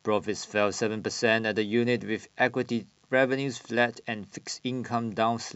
profits fell Seven percent at the unit with equity revenues flat and fixed income down